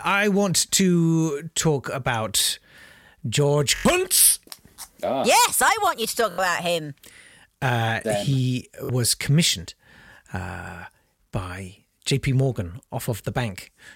I want to talk about George Kunz. Ah. Yes, I want you to talk about him. Uh, he was commissioned uh, by JP Morgan off of the bank